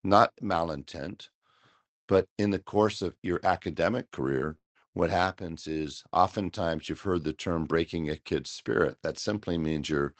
not malintent. But in the course of your academic career, what happens is oftentimes you've heard the term breaking a kid's spirit. That simply means you're